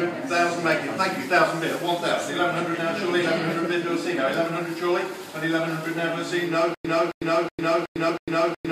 1,000 make it, thank you, 1,000 bid, 1,000, 1,100 now surely, 1,100 bid to OC now, 1,100 surely, and 1,100 now to OC, no, 1,100,